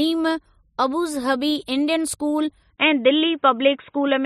तइलीम Abu Dhabi Indian school ऐं Delhi public school